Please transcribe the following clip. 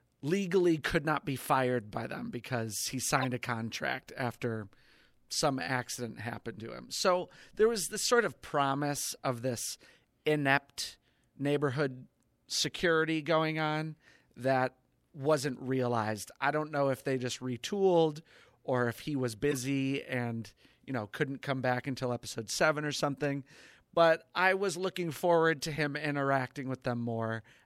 legally could not be fired by them because he signed a contract after some accident happened to him. So there was this sort of promise of this inept neighborhood security going on that wasn't realized. I don't know if they just retooled or if he was busy and, you know, couldn't come back until episode 7 or something, but I was looking forward to him interacting with them more,